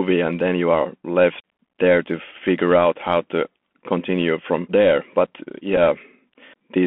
movie and then you are left there to figure out how to continue from there. But yeah, this